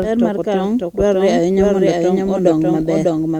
Ler mar kar toko tong' dwarore ahinya mondo tong' odong